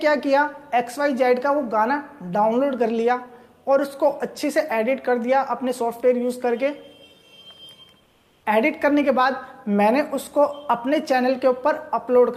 क्या किया x Y Z का वो गाना डाउनलोड कर लिया और उसको अच्छे से एडिट कर दिया अपने सॉफ्टवेयर यूज़ करके एडिट करने के बाद मैंने उसको अपने चैनल के ऊपर अपलोड